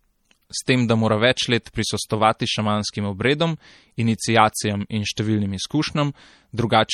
S tem, da mora več let prisostvovati šamanskim obredom, iniciacijam in številnim izkušnjam, drugače